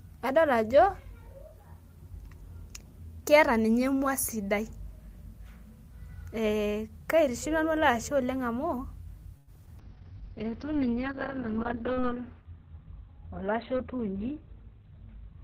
adol ajo keeta nye emua sidai kaitiship nanu eleashe amu etu aikata nanu adol olashe otiu nji